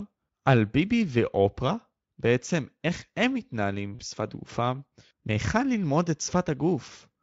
על ביבי ואופרה, בעצם איך הם מתנהלים עם שפת גופם, מהיכן ללמוד את שפת הגוף,